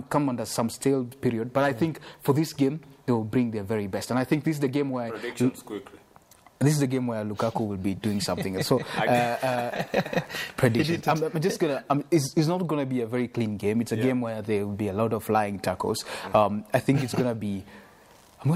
come under some stale period. But I think for this game, they will bring their very best. And I think this is the game where predictions quickly this is the game where Lukaku will be doing something. So, uh, uh, prediction. I'm, I'm, just gonna. I'm, it's, it's, not gonna be a very clean game. It's a yeah. game where there will be a lot of flying tackles. Um, I think it's gonna be I'm going